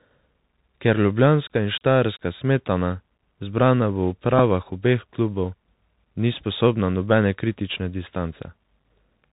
Ker ljubljanska in štajerska smetana, zbrana v upravah obeh klubov, ni sposobna nobene kritične distance.